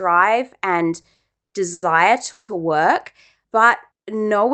drive and desire to work, but knowing